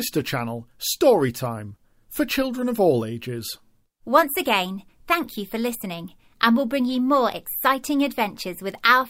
sister channel, Storytime, for children of all ages. Once again, thank you for listening, and we'll bring you more exciting adventures with our